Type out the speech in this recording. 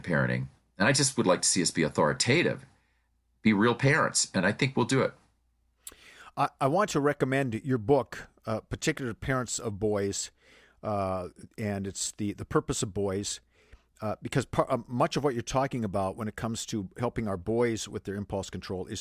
parenting. And I just would like to see us be authoritative, be real parents. And I think we'll do it. I, I want to recommend your book, uh, Particular Parents of Boys. Uh, and it's the, the purpose of boys. Uh, because par- uh, much of what you're talking about when it comes to helping our boys with their impulse control is